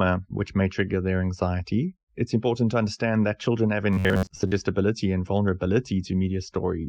which may trigger their anxiety, it's important to understand that children have inherent suggestibility and vulnerability to media stories,